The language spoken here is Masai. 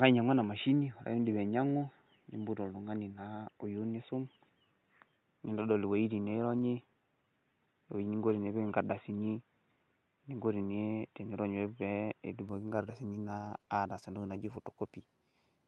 ainyiang'u ena mashini. ore pee iidip ainyiang'u ,nimpotu oltungani naa oyieu nisum, nintol iwuejitin neeyieu nironyi, ore eninko tiniyieu nipik inkardasini, ninko tenirony pee etumoki inkardasini naa ataas entoki naji photocopy naa